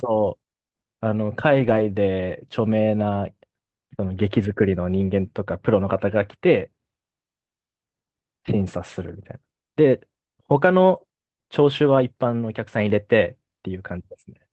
そ、あの、海外で著名な、その劇作りの人間とかプロの方が来て、審査するみたいな。で、他の聴衆は一般のお客さん入れてっていう感じですね。